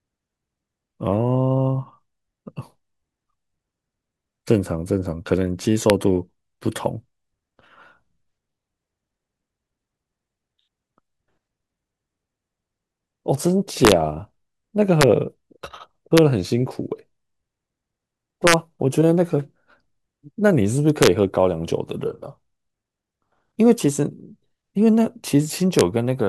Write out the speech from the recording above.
哦，正常正常，可能接受度不同。哦，真假？那个喝喝了很辛苦诶。对啊，我觉得那个，那你是不是可以喝高粱酒的人啊？因为其实，因为那其实清酒跟那